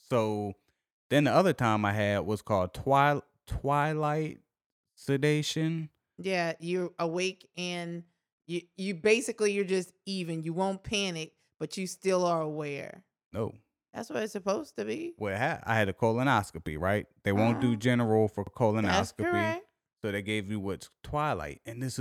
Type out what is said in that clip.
So then the other time I had was called twilight twilight sedation. Yeah, you're awake and you you basically you're just even. You won't panic, but you still are aware. No. That's what it's supposed to be. Well, I had a colonoscopy, right? They won't do oh. general for colonoscopy. So they gave me what's twilight. And this